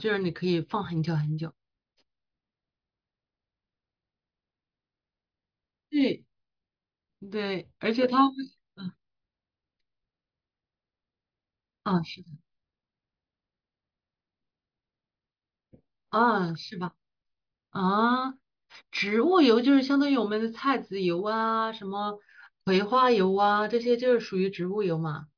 就是你可以放很久很久。对对，而且它会，嗯啊，是的，啊，是吧？啊，植物油就是相当于我们的菜籽油啊，什么葵花油啊，这些就是属于植物油嘛，